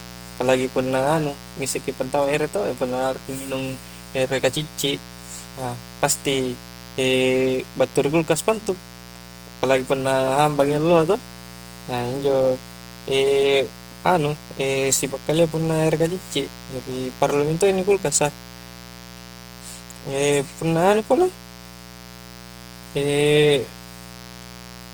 apalagi punna anu ngisseki pantama ere to punna akrakki nginung ere kaciccik pasti battu ri kulkas pa intu apalagi punna hambangi alloa to injo anu sipak kalia punna ere kacicci jari parallu mento inni kulkas a punna nu pole